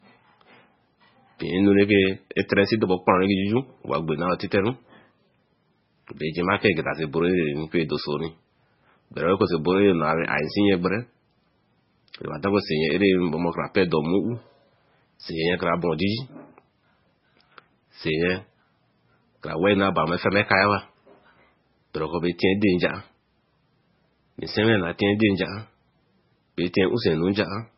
de an anureke trisang see de abe akpan wa gbo anu ray kay titerun ejima ka egeta bronu de sag. Breke isronu abere asenye bere arene mo kare do mo ou, se nye sara be fye se nye sara wey ban fenma kaya njah barko be tire danja nsewine sara tine danja bay tine usenu ngeaan